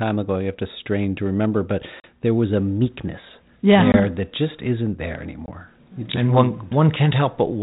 time ago. You have to strain to remember, but there was a meekness yeah. there that just isn't there anymore. And one one can't help but